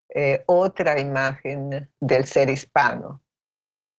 eh, otra imagen del ser hispano.